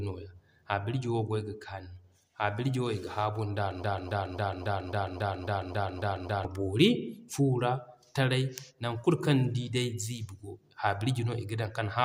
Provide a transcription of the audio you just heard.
nooya. Haabirji wo goy ga kaanu, haabirji wo iga haabun da no, boori. Fu ra, taray, nan kulu kaŋ ni di ziibi go haabirji no i ga dan kan